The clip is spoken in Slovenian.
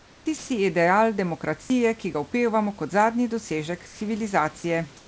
Tisti ideal demokracije, ki ga opevamo kot zadnji dosežek civilizacije.